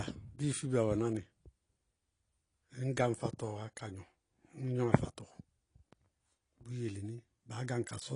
bɩɩ fiba wɛná nɩ, ŋñgáŋ fátɔɔwá ka gnɔ. Ñ gnɔwá fátɔ bʋʋ yele nɩ. Baá gáŋ ka sɔ,